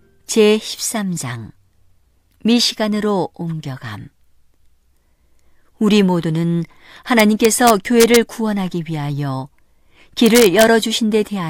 제13장 미시간으로 옮겨감 우리 모두는 하나님께서 교회를 구원하기 위하여 길을 열어주신 데